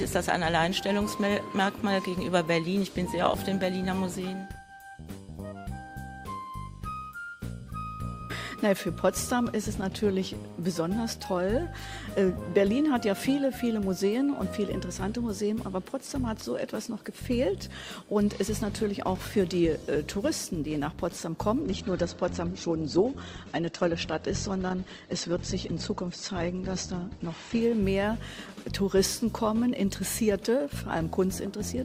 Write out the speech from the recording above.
ist das ein Alleinstellungsmerkmal gegenüber Berlin. Ich bin sehr oft in Berliner Museen. Na, für Potsdam ist es natürlich besonders toll. Äh, Berlin hat ja viele, viele Museen und viele interessante Museen, aber Potsdam hat so etwas noch gefehlt. Und es ist natürlich auch für die äh, Touristen, die nach Potsdam kommen, nicht nur, dass Potsdam schon so eine tolle Stadt ist, sondern es wird sich in Zukunft zeigen, dass da noch viel mehr Touristen kommen, Interessierte, vor allem Kunstinteressierte